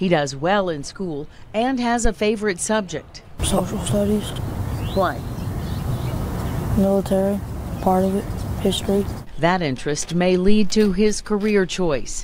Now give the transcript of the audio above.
He does well in school and has a favorite subject. Social studies. Why? Military, part of it history. That interest may lead to his career choice.